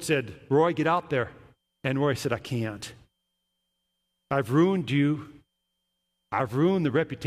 said, Roy, get out there. And Roy said, I can't. I've ruined you. I've ruined the reputation